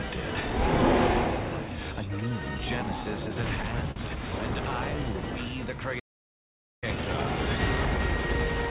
A new Genesis is at hand, and I will be the creator.